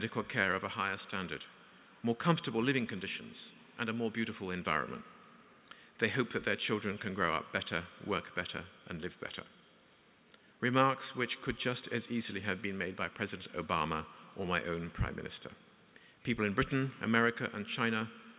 medical care of a higher standard, more comfortable living conditions, and a more beautiful environment. They hope that their children can grow up better, work better, and live better. Remarks which could just as easily have been made by President Obama or my own Prime Minister. People in Britain, America, and China